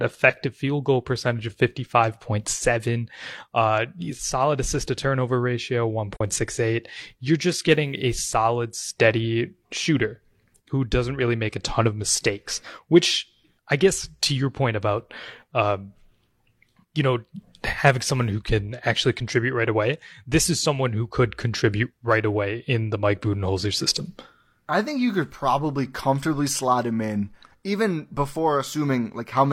effective field goal percentage of 55.7, uh, solid assist to turnover ratio 1.68. You're just getting a solid, steady shooter who doesn't really make a ton of mistakes, which I guess to your point about, um, you know, having someone who can actually contribute right away, this is someone who could contribute right away in the Mike Budenholzer system. I think you could probably comfortably slot him in even before assuming like how